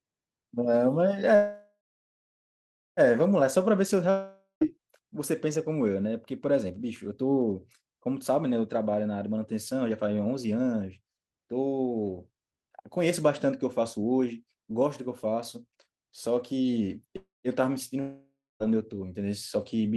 É, mas, é, vamos lá, só para ver se eu realmente você pensa como eu, né? Porque, por exemplo, bicho, eu tô, como tu sabe, né? Eu trabalho na área de manutenção, já faz 11 anos. Tô Conheço bastante o que eu faço hoje, gosto do que eu faço, só que eu tava me sentindo onde eu tô, entendeu? Só que,